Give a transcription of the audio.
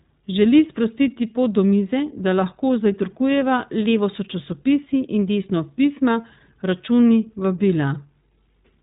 Želi sprostiti pot do mize, da lahko zajtrkujeva, levo so časopisi in desno pisma, računi, vabila.